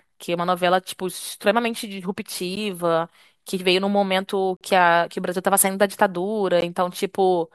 Que é uma novela, tipo, extremamente disruptiva, que veio num momento que, a, que o Brasil tava saindo da ditadura, então, tipo,